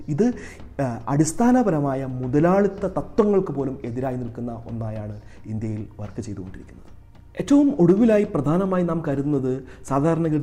ഇത് അടിസ്ഥാനപരമായ മുതലാളിത്ത തത്വങ്ങൾക്ക് പോലും എതിരായി നിൽക്കുന്ന ഒന്നായാണ് ഇന്ത്യയിൽ വർക്ക് ചെയ്തുകൊണ്ടിരിക്കുന്നത് ഏറ്റവും ഒടുവിലായി പ്രധാനമായി നാം കരുതുന്നത് സാധാരണഗതിയിൽ